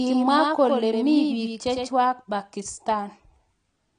Kimwa kole mi bik. chechwak Pakisatan.